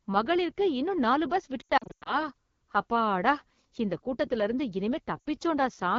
மகளிர்க்கு இன்னும் நாலு பஸ் விட்டுட்டாங்களா? அப்பாடா இந்த கூட்டத்துல இருந்து இனிமே தப்பிச்சோம்டா சாமி.